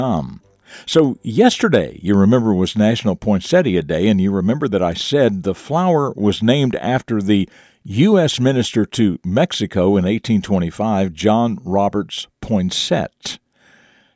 So, yesterday, you remember, was National Poinsettia Day, and you remember that I said the flower was named after the U.S. minister to Mexico in 1825, John Roberts Poinsett